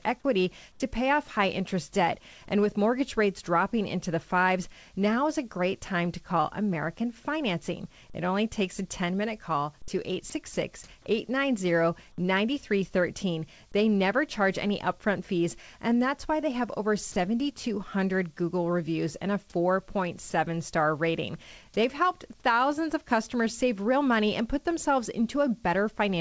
equity to pay off high interest debt. And with mortgage rates dropping into the fives, now is a great time to call American Financing. It only takes a 10 minute call to 866 890 9313. They never charge any upfront fees, and that's why they have over 7,200 Google reviews and a 4.7 star rating. They've helped thousands of customers save real real money and put themselves into a better financial